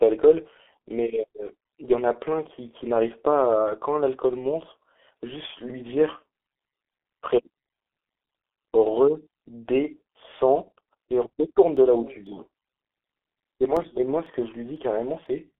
l'alcool, mais euh, il y en a plein qui, qui n'arrivent pas à, quand l'alcool monte, juste lui dire, frère, redescends et retourne de là où tu viens. Et moi, et moi, ce que je lui dis carrément, c'est,